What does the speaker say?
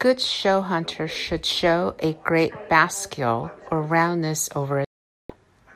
good show hunter should show a great "bascule", or roundness over a